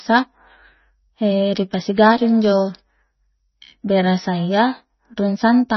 ri pasi garu injo berasa iya rung santanga